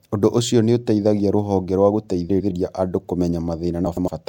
Ũndũ ũcio nĩ ũteithagia rũhonge rwa gũteithĩrĩria andũ kũmenya mathĩna na mabataro